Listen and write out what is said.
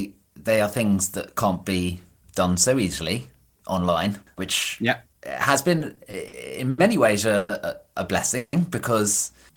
they are things that can't be done so easily online, which yeah. has been in many ways a, a blessing because